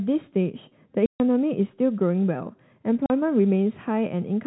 this stage the economy is still growing well employment remains high and income